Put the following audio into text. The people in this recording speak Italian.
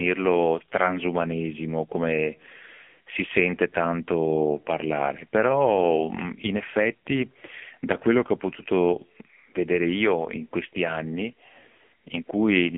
definirlo transumanesimo come si sente tanto parlare, però in effetti da quello che ho potuto vedere io in questi anni, in cui